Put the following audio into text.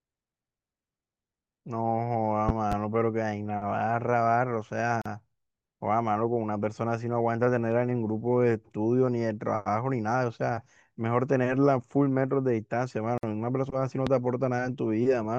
no joda, mano, pero que hay una barra, barra, o sea, joda, mano, con una persona así no aguanta tenerla en ningún grupo de estudio, ni de trabajo, ni nada, o sea, mejor tenerla full metros de distancia, mano. Una persona así no te aporta nada en tu vida,